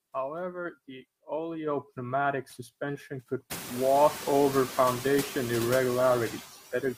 However, the oleo-pneumatic suspension could "waft over foundation irregularities" better